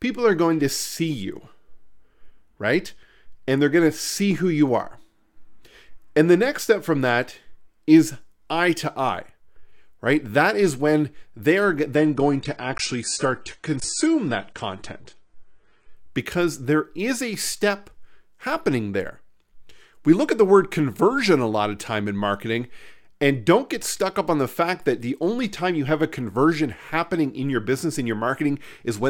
People are going to see you, right? And they're going to see who you are. And the next step from that is eye to eye, right? That is when they are then going to actually start to consume that content because there is a step happening there we look at the word conversion a lot of time in marketing and don't get stuck up on the fact that the only time you have a conversion happening in your business, in your marketing, is when